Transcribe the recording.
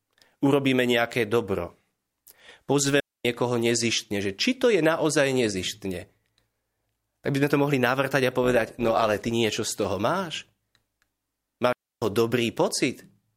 urobíme nejaké dobro, pozveme niekoho nezištne, že či to je naozaj nezištne, tak by sme to mohli navrtať a povedať, no ale ty niečo z toho máš? Máš toho dobrý pocit?